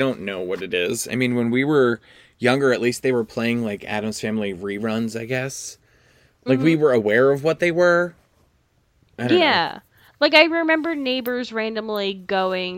don't know what it is. I mean, when we were younger, at least they were playing like Addams Family reruns, I guess. Like mm-hmm. we were aware of what they were. yeah. Know. Like I remember neighbors randomly going